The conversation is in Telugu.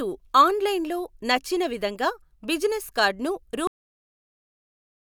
ఆన్లైన్లో నచ్చినవిధంగా బిజినెస్ కార్డును